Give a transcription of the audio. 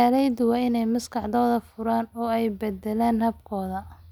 Beeralayda waa in ay maskaxdooda furaan oo ay beddelaan habkooda.